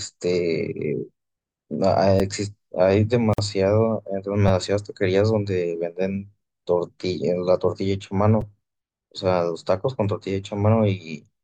este, na- exis- hay demasiado, eh, demasiadas taquerías donde venden tortilla, eh, la tortilla hecha a mano, o sea, los tacos con tortilla hecha a mano y,